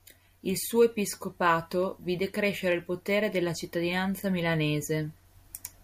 Il suo episcopato vide crescere il potere della cittadinanza milanese.